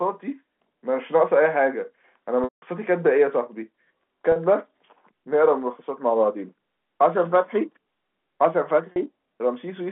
ما مش ناقصة أي حاجة أنا ملخصاتي كاتبة إيه يا صاحبي؟ كاتبة نقرا ملخصات مع بعضينا حسن فتحي حسن فتحي رمسيس ويسا